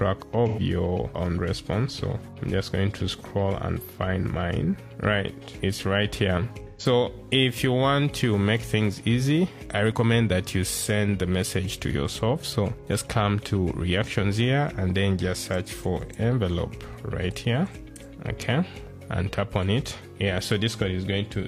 track of your own response so i'm just going to scroll and find mine right it's right here so if you want to make things easy i recommend that you send the message to yourself so just come to reactions here and then just search for envelope right here okay and tap on it. Yeah, so Discord is going to